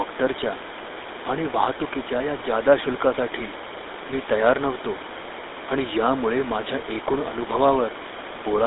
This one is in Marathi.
डॉक्टरच्या आणि वाहतूकीच्या या जादा शुल्कासाठी मी तयार नव्हतो आणि यामुळे माझ्या एकूण अनुभवावर बोळा